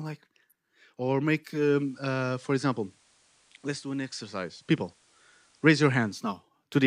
like or make um, uh, for example, let's do an exercise. People, raise your hands now to the